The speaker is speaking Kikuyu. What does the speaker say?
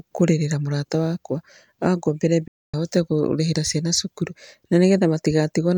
kũrĩrĩra mũrata wakwa angombere hote kũrĩhĩra ciana cukuru na nĩ getha matigatigwo